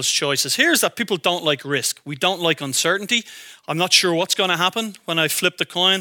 choices here is that people don't like risk. We don't like uncertainty. I'm not sure what's going to happen when I flip the coin.